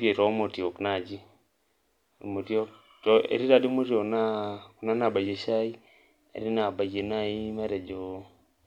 too motiok naaji, amu motiok. etii taadi motiook naabayie shai, etii naabayie naaji matejo